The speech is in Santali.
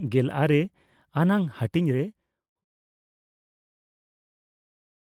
ᱜᱮᱞᱟᱨᱮ ᱟᱱᱟᱜ ᱦᱟᱹᱴᱤᱧᱨᱮ ᱦᱩᱥᱱᱟ ᱟᱜ ᱪᱩᱨᱤᱛᱨᱮ ᱯᱮᱲᱟ